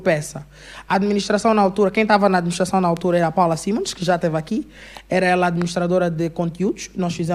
peça. A administração na altura, quem estava na administração na altura era a Paula Simons, que já esteve aqui, era ela administradora de conteúdos, nós fizemos,